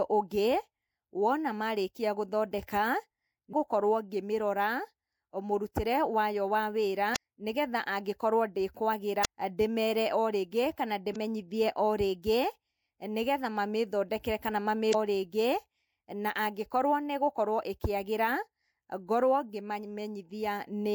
ũngĩ, wona maarĩkia gũthondeka, gũkorwo ngĩmĩrora mũrutĩre wayo wa wĩra nĩgetha angĩkorwo ndĩkũagĩra, ndĩmeere o rĩngĩ kana ndĩmamenyithie o rĩngĩ, nĩgetha mamĩĩthondeke kana mamĩĩndorere rĩngĩ, na angĩkorwo nĩ ĩgũkorwo ĩkĩagĩra, ngorwo ngĩmamenyithia nĩ